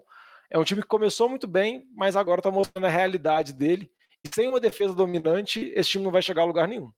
é um time que começou muito bem, mas agora está mostrando a realidade dele. E sem uma defesa dominante, esse time não vai chegar a lugar nenhum.